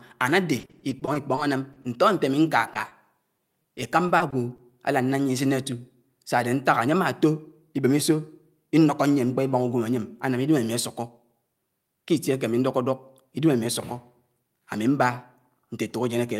and ádé ikpọñ ikpọñ ánám ntọ ntémikáká, ékámbágwó ánálád nyién isin kérù siádé ntáhá, ányémáto ibémisò inọkọ ñyién mkpọ ibáná ùgwém ányém, ánám idem ámi ásọkọ. K’tié kémi ndọkọdọk, idém ámi ásọkọ, ámi mbá nté ētòkájén